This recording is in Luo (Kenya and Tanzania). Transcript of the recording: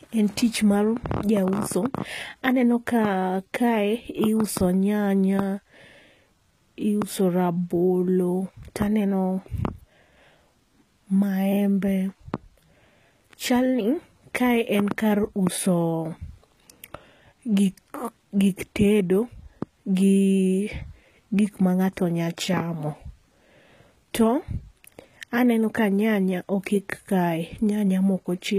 en tich mar jauso aneno ka kae iuso nyanya, iuso rabolo, to aneno maembe. Chalni kae en kar uso gik gik tedo gi gik ma ngato nya chamo. To aneno ka nyanya okik kae ,nyanya ma ochiek